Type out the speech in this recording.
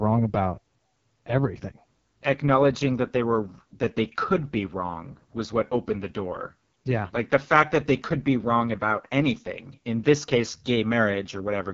wrong about everything acknowledging that they were that they could be wrong was what opened the door yeah like the fact that they could be wrong about anything in this case gay marriage or whatever